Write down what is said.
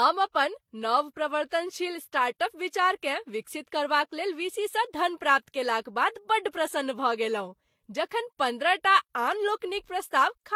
हम अपन नवप्रवर्तनशील स्टार्ट अप विचारकेँ विकसित करबाक लेल वी सी सँ धन प्राप्त कयलाक बाद बड्ड प्रसन्न भऽ गेलहुँ जखन पन्द्रहटा आनलोकनिक प्रस्ताव